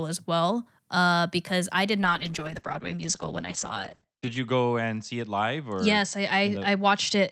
as well, uh, because I did not enjoy the Broadway musical when I saw it. Did you go and see it live? Or yes, I I, the- I watched it